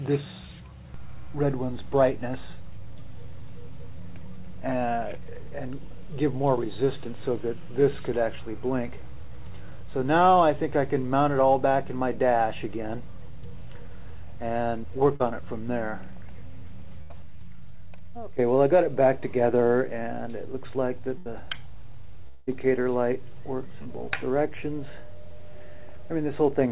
this red one's brightness and, uh, and give more resistance so that this could actually blink. So now I think I can mount it all back in my dash again and work on it from there. Okay, well I got it back together and it looks like that the indicator light works in both directions. I mean, this whole thing